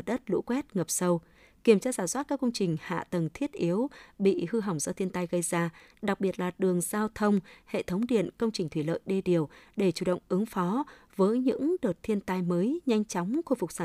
đất, lũ quét, ngập sâu – kiểm tra giả soát các công trình hạ tầng thiết yếu bị hư hỏng do thiên tai gây ra, đặc biệt là đường giao thông, hệ thống điện, công trình thủy lợi đê điều để chủ động ứng phó với những đợt thiên tai mới nhanh chóng khôi phục sản